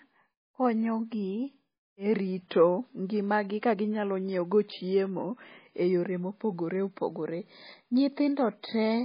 konyogi e rito ngimagi kaginyalo nyieogo chiemo e yore mopogore opogore. Nyithindo tee